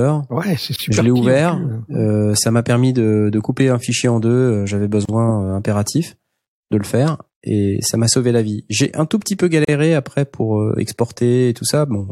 Ouais, c'est super. Je l'ai ouvert. ça m'a permis de, de, couper un fichier en deux. J'avais besoin impératif de le faire et ça m'a sauvé la vie. J'ai un tout petit peu galéré après pour exporter et tout ça. Bon,